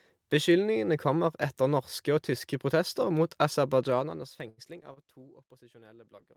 Beskyldningene kommer etter norske og tyske protester mot aserbajdsjanernes fengsling av to opposisjonelle bloggere.